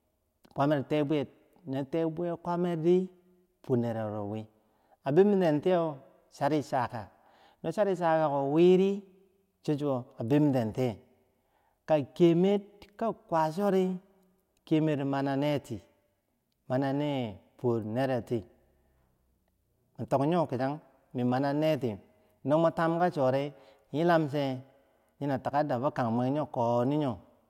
kwamer tea buyer no tea buyeh kwamer di fuwor nerero wi, a bim ten tiyeu chari chaka no chari chaka wiri, chocho abim ten tiye, kakemer ka kwasori, kemer mana neti mana neh fuwor nereh ti, in tok yo kichang min mana neti, no mun tam ki chori yilam che yona takada fo kang mwer yok, yo koni yor